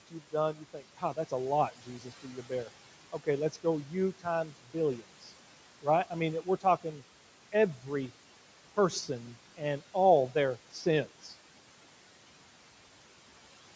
that you've done, you think, God, that's a lot, Jesus, for you to bear. Okay, let's go you times billions, right? I mean, we're talking every person and all their sins.